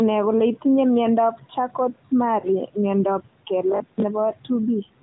ne kole itinye miondap Charcot Marie Miondap kelek nepo 2B?